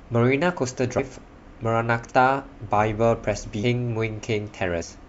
Marina Coastal Drive Maranatha Bible Presby Heng Mui Keng Terrace